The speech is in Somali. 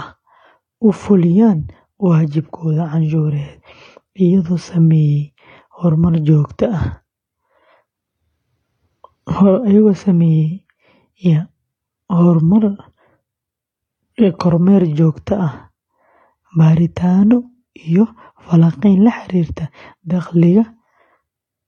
ah u fuliyaan waajibaadkooda canshuureed, iyadoo samaysa kormeer joogto ah, baaritaanno iyo falanqeyn la xiriirta dakhliga